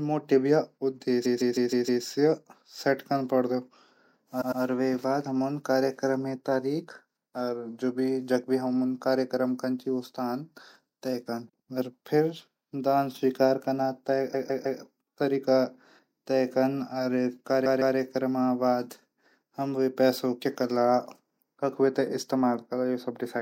मोटिव या उदेश्य सैट कन पुडदू अर वेक बाद कार्यक्रम तारीख जख भी हमन कार्यक्रम कन फिर दान स्वीकार कन तरीका तय कन। कार्यक्रम बाद वै पैसो क्या कला। कख इस्तेमाल कला इ सब। ऊ मै रनिंग टैम पर पैनूद एक अलावा मीमा फोरमल सूज भी छिन। ऊथै मी मिंटींग मा या शादी फंक्शन मा